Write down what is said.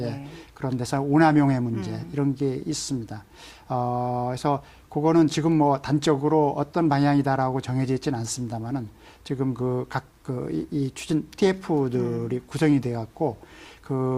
예. 그런 데서 오남용의 문제 음. 이런 게 있습니다. 어, 그래서 그거는 지금 뭐 단적으로 어떤 방향이다라고 정해져 있지는 않습니다만은 지금 그 각 그 이 추진 TF들이 음. 구성이 돼 갖고 그